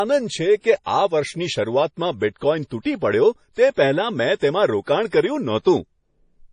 આનંદ છે કે આ વર્ષની શરૂઆતમાં બિટકોઈન તૂટી પડ્યો તે પહેલાં મેં તેમાં રોકાણ કર્યું નહોતું .